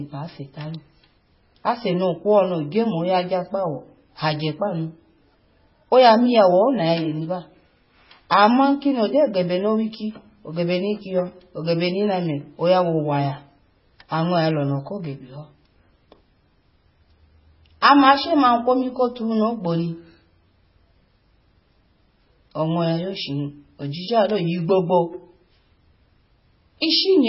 sepa ase talo, ese no kwo no gyo mo, oya gyo kpawo hagya kpanu, oya miyawu ho na yeni ba ama kini ogyo gebeni owihi, ogebeni ikiyo ogebeni ineme, oya wu wa ya, ango yalono ko pio pia, ama ashe ma kwomi kotu hi no gbo ni. Ongo yayo shihi ojije lalo ivi gbogbo ishinye